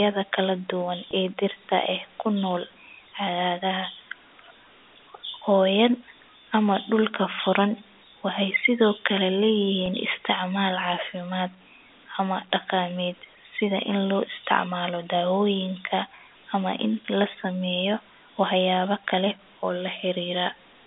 kale ee dirta kunol xagaha qoyan ama dulka furan waxee ledhahay in lasameyo waxyaba kale oo la xirira.